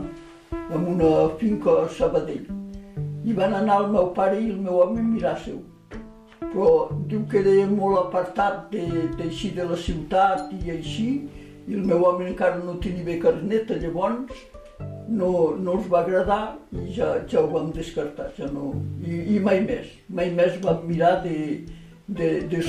amb una finca a Sabadell. I van anar el meu pare i el meu home a mirar seu però diu que era molt apartat d'així de, de la ciutat i així, i el meu home encara no tenia bé carnet, llavors no, no els va agradar i ja, ja ho vam descartar, ja no... I, i mai més, mai més vam mirar de, de, de